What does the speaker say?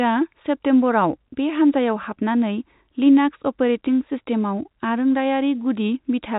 सेप्टेमबराव बे हानजायाव हाबनानै लिनाक्स अपारेटिं सिस्टेमाव आरोंदायारि गुदि बिथा